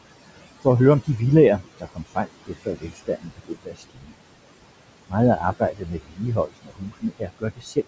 for at høre om de villager, der kom frem efter velstanden begyndte at stige. Meget af arbejdet med vedligeholdelsen af husene er gør det selv